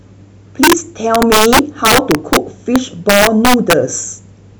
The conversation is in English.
please tell me how to cook fish ball noodles